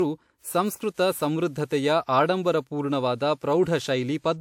ಸಂಸ್ಕೃತ ಸಮೃದ್ಧತೆಯ ಆಡಂಬರ ಪೂರ್ಣವಾದ ಪ್ರೌಢಶೈಲಿ